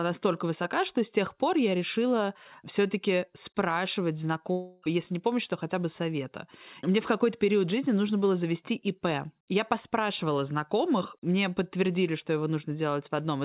настолько высока, что с тех пор я решила все-таки спрашивать знакомых, если не помню, что хотя бы совета. Мне в какой-то период жизни нужно было завести ИП. Я поспрашивала знакомых, мне подтвердили, что его нужно делать в одном